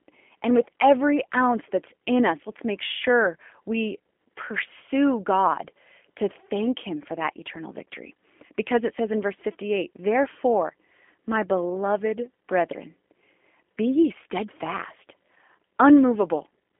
And with every ounce that's in us, let's make sure we pursue God to thank Him for that eternal victory. Because it says in verse 58, Therefore, my beloved brethren, be ye steadfast, unmovable,